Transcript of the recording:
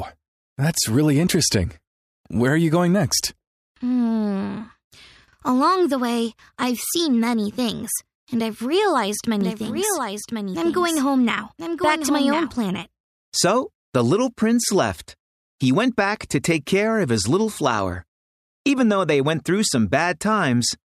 that's really interesting. Where are you going next? Hmm. Along the way, I've seen many things, and I've realized many things. I'm going home now, back to my own planet. So, the little prince left. He went back to take care of his little flower. Even though they went through some bad times,